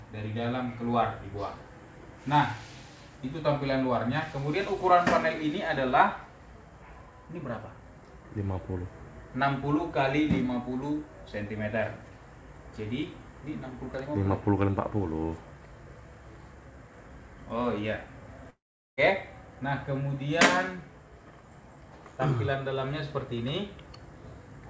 dari dalam keluar di bawah. Nah, itu tampilan luarnya. Kemudian ukuran panel ini adalah ini berapa? 50. 60 kali 50 cm. Jadi ini 60 kali 50. 50 kali 40. Oh iya. Oke. Nah, kemudian tampilan dalamnya seperti ini.